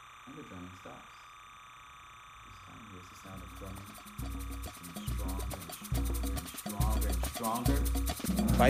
and the drumming stops. This time he hears the sound of drumming getting stronger and stronger and stronger and stronger. Right